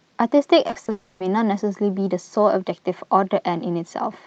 artistic excellence may not necessarily be the sole objective or the end in itself